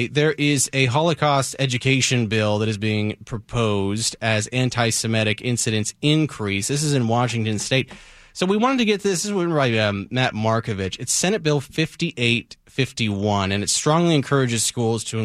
there is a Holocaust education bill that is being proposed as anti-Semitic incidents increase. This is in Washington State. So we wanted to get this. This is by um, Matt Markovich. It's Senate Bill 5851, and it strongly encourages schools to